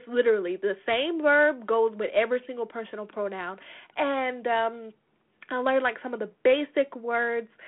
literally the same verb goes with every single personal pronoun. And, um, I learned like some of the basic words